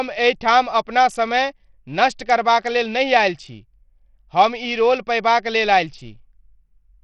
एहिठाम अपना समय नष्ट करबाक लेल नहि आयल छी! हम ई रोल पयबाक लेल आयल छी।